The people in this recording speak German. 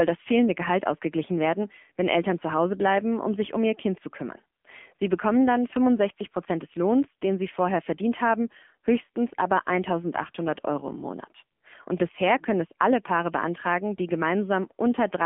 das fehlende Gehalt ausgeglichen werden, wenn Eltern zu Hause bleiben, um sich um ihr Kind zu kümmern. Sie bekommen dann 65 Prozent des Lohns, den sie vorher verdient haben, höchstens aber 1800 Euro im Monat. Und bisher können es alle Paare beantragen, die gemeinsam unter